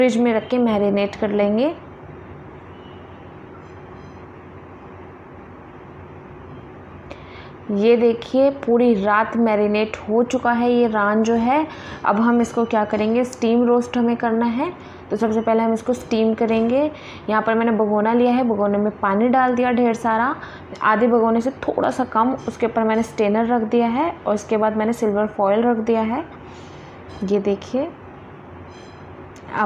fridge में रख के मैरिनेट कर लेंगे ये देखिए पूरी रात मैरिनेट हो चुका है ये रान जो है अब हम इसको क्या करेंगे स्टीम रोस्ट हमें करना है तो सबसे पहले हम इसको स्टीम करेंगे यहाँ पर मैंने भगोना लिया है भगोने में पानी डाल दिया ढेर सारा आधे भगोने से थोड़ा सा कम उसके ऊपर मैंने स्टेनर रख दिया है और उसके बाद मैंने सिल्वर फॉयल रख दिया है ये देखिए